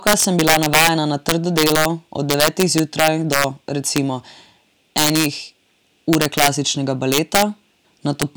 sem bila navajena na trdo delo, od devetih zjutraj do, recimo, enih ure klasičnega baleta, nato